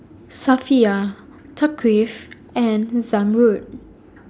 Safiya Thaqif and Zamrud